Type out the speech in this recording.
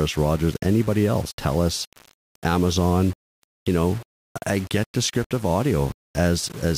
Rogers, anybody else, Telus, Amazon, you know, I get descriptive audio as as